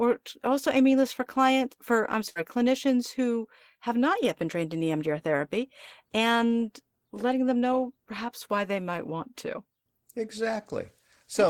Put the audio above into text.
we're also aiming this for client for I'm sorry, clinicians who have not yet been trained in EMDR therapy and letting them know perhaps why they might want to. Exactly. So,